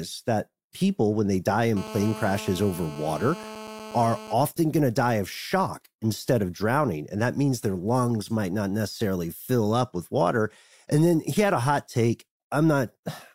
this, that people, when they die in plane crashes over water, are often going to die of shock instead of drowning. And that means their lungs might not necessarily fill up with water. And then he had a hot take. I'm not.